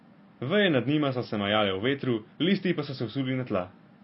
Veje nad njima so se majale v vetru, listi pa so se usuli na tla.